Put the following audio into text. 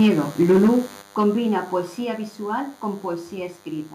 miedo, Lulú" combina poesía visual con poesía escrita.